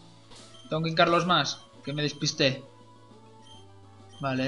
Tengo que hincarlos más, que me despisté. Vale,